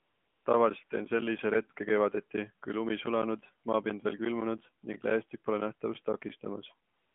Tavaliselt teen sellise retke kevadeti, kui lumi sulanud, maapind veel külmunud ning lehestik pole nähtavust takistamas.